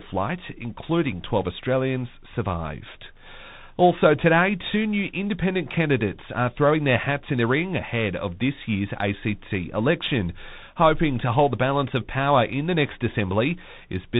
flight, including 12 Australians, survived. Also, today, two new independent candidates are throwing their hats in the ring ahead of this year's ACT election. Hoping to hold the balance of power in the next assembly is